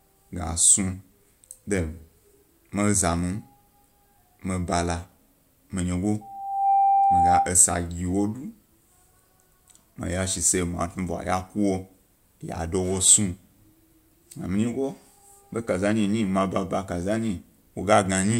gas nu, de mi za mum, mi bala mi nyigo, miga esa giwo du, miya shi se ma tnuḃwa yaku wo ya du wo snu, mi ga nygo ḃo ka za nyi wo nyi, ma ba eba ka za nyi wo gnanyi,